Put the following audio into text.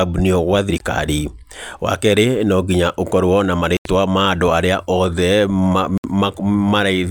kambuni ĩyo gwa thirikari. Wa keeri no nginya ũkorwo na marĩtwa ma andũ arĩa othe marĩ